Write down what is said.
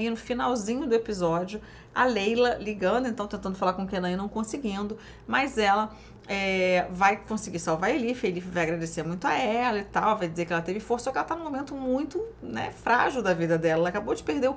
aí no finalzinho do episódio a Leila ligando, então tentando falar com o Kenan e não conseguindo, mas ela é, vai conseguir salvar eli Elife, vai agradecer muito a ela e tal, vai dizer que ela teve força, só que ela tá num momento muito né, frágil da vida dela, ela acabou de perder o